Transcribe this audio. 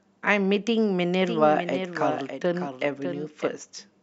I'm meeting Manerva at Carlton Avenue first